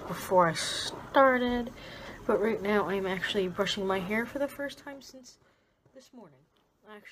before I started. But right now, I'm actually brushing my hair for the first time since this morning. Actually,